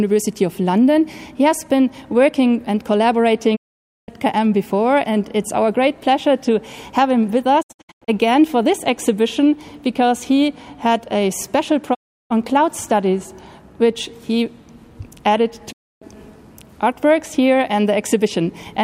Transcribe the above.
University of London. He has been working and collaborating M before, and it's our great pleasure to have him with us again for this exhibition because he had a special project on cloud studies, which he added to artworks here and the exhibition.